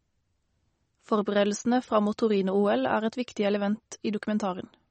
Forberedelsene fram mot Torino-OL er et viktig element i dokumentaren.